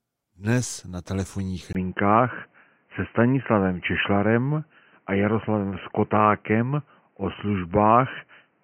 Dnes na telefonních linkách se Stanislavem Češlarem a Jaroslavem Skotákem o službách,